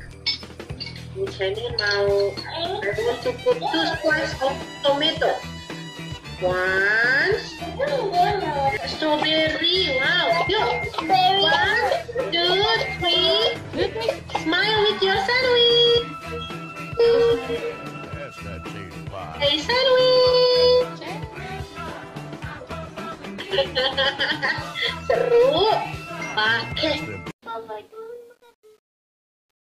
Miss Penny mau, I want to put two slices of tomato. One. Strawberry. Wow. Yuk. One, two, three. Smile with your sandwich. Hey, sandwich. Seru. Pakai. Mama, itu makan